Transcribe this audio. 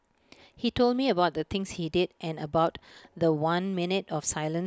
he told me about the things he did and about The One minute of silence